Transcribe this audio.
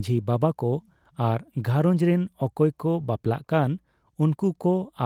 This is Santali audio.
ᱢᱟᱺᱡᱷᱤ ᱵᱟᱵᱟ ᱠᱚ ᱟᱨ ᱜᱷᱟᱸᱨᱚᱡᱽ ᱨᱮᱱ ᱚᱠᱚᱭ ᱠᱚ ᱵᱟᱯᱞᱟᱜ ᱠᱟᱱ ᱩᱱᱠᱩ ᱠᱚ